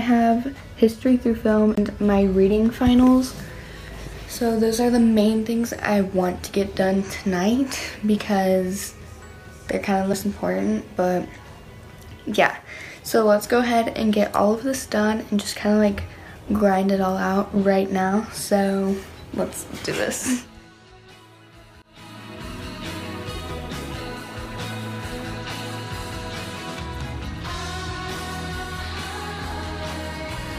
have history through film and my reading finals. So those are the main things I want to get done tonight because they're kind of the most important, but yeah. So let's go ahead and get all of this done and just kind of like grind it all out right now. So let's do this.